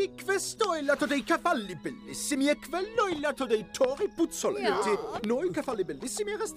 questo è il lato dei cavalli bellissimi e quello è il lato dei tori puzzolenti. No. Noi cavalli bellissimi restiamo